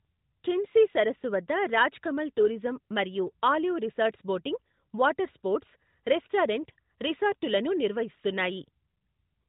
ఖిండ్సి సరస్సు వద్ద రాజ్కమల్ టూరిజం మరియు olive resorts boating, water sports, restaurant, రిసార్టులను నిర్వహిస్తున్నాయి.